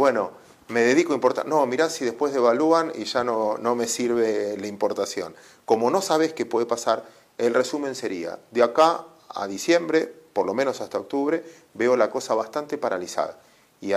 bueno, me dedico a importar. No, mirá si después devalúan y ya no, no me sirve la importación. Como no sabes qué puede pasar, el resumen sería, de acá a diciembre, por lo menos hasta octubre, veo la cosa bastante paralizada y